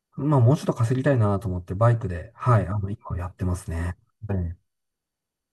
まあ、もうちょっと稼ぎたいなと思って、バイクで、はい、あの、今やってますね。はい。